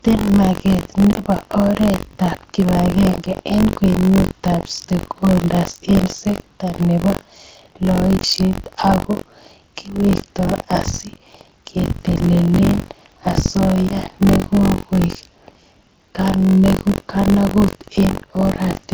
mageet nebo oretab kibagenge eng kwenutab stakeholders eng sekta nebo loiseet ako kiwato asi ketelelel asoya ne kikoek kanaguut eng oratinweek.